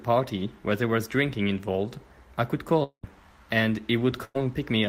party where there was drinking involved, I could call and he would come pick me